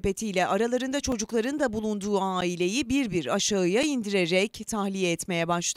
sepetiyle aralarında çocukların da bulunduğu aileyi bir bir aşağıya indirerek tahliye etmeye başladı.